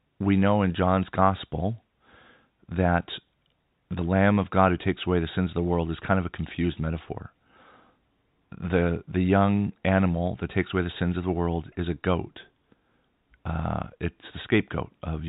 we know in John's gospel that the Lamb of God who takes away the sins of the world is kind of a confused metaphor. The, the young animal that takes away the sins of the world is a goat. Uh, it's the scapegoat of